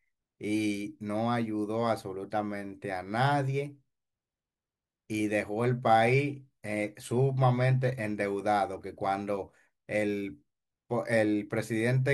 y no ayudó absolutamente a nadie y dejó el país eh, sumamente endeudado, que cuando el, po- el presidente